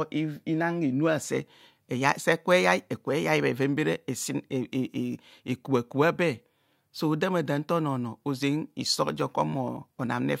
enang henu ase sekue eyai eke yai bheven bere mme kubha kubha be so odamadam nta onornor ozen isor jo kohumo onan